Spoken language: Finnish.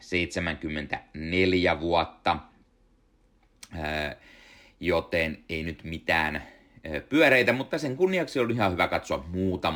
74 vuotta, äh, joten ei nyt mitään äh, pyöreitä, mutta sen kunniaksi on ihan hyvä katsoa muutama